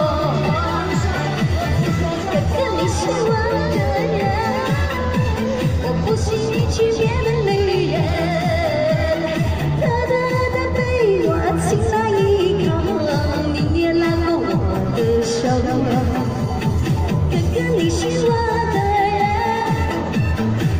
哥哥，你是我的人，